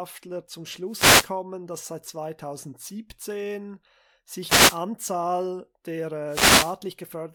zum Schluss gekommen, dass seit 2017 sich die Anzahl der äh, staatlich geförderten